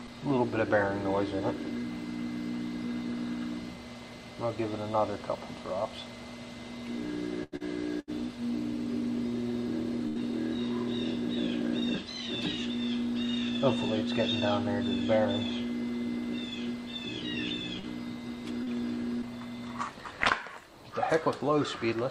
a little bit of bearing noise in it. I'll give it another couple drops. Hopefully it's getting down there to the bearings. the heck with low speed, let's